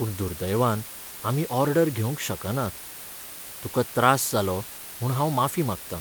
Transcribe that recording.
पूण दुर्दैवान आमी ऑर्डर घेवंक शकनात. तुका त्रास जालो म्हूण हांव माफी मागतां.